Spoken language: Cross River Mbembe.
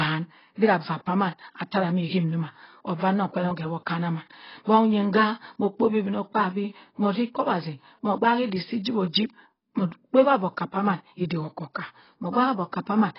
eban mbera avah pah mann etera mo ihim man ovar nun heh orong keh okanimana kpon yinga moh okpowo obinokpabi moh ofo ekowase mogbaak idik si ijiwr usip moh kpewa aboka pammana idik oko kka moh gbaak boh oka pah maan